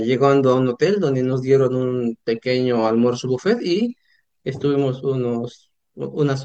llegando a un hotel donde nos dieron un pequeño almuerzo buffet y estuvimos unos, unas